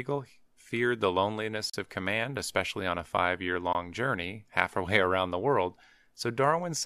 Beagle feared the loneliness of command, especially on a five year long journey halfway around the world, so Darwin